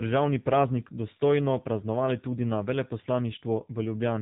državni praznik dostojno praznovali tudi na veleposlaništvu v Ljubljani.